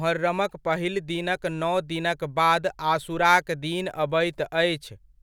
मोहर्रमक पहिल दिनक नौ दिनक बाद आशुराक दिन अबैत अछि।